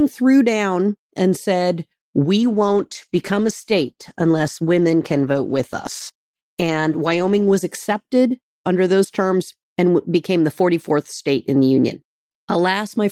threw down and said, We won't become a state unless women can vote with us. And Wyoming was accepted under those terms and became the 44th state in the Union. Alas, my